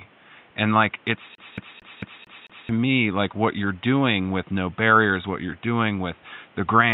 And like it seems me like what you're doing with No Barriers, what you're doing with the Grand